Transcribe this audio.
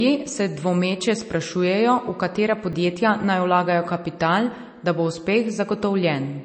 se dvomeče sprašujejo, v katera podjetja naj vlagajo kapital, da bo uspeh zagotovljen.